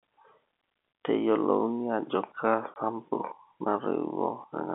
Teyiolouni ajo kaa sampu natoiouo